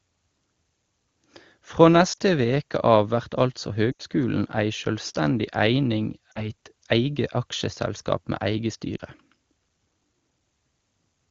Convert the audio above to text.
Frå neste veke av vert altså høgskulen ei sjølvstendig eining, eit eige aksjeselskap med eige styre.